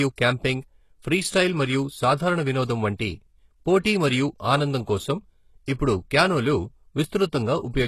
camping, freestyle మరియు సాధారణ వినోదం వంటి పోటీ మరియు ఆనందం కోసం ఇప్పుడు క్యానోలు విస్తృతంగా